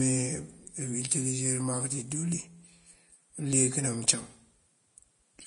pëmee buwutilizira mak dí díwëlin uliyëk ná mëncam dí